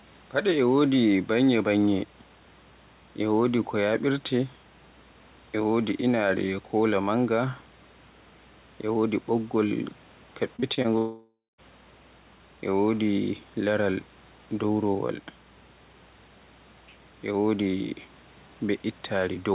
Fade e wodi banye-banye e wodi ko yaɓirte, e wodi inaare kola manga, e wodi ɓoggol kaɓɓirtengol, e wodi laaral dowrowaal e wodi mbe'ittari dow.